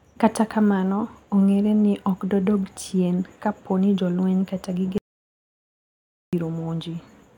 Kata kamano ong`ere ni okdodog chien kaponi jolweny kata gige ibiro monji.